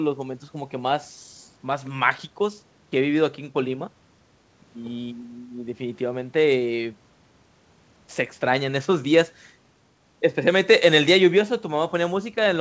los momentos como que más más mágicos que he vivido aquí en Colima y definitivamente eh, se extrañan esos días, especialmente en el día lluvioso, tu mamá ponía música en